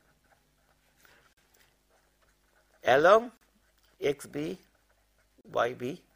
along xb, yb,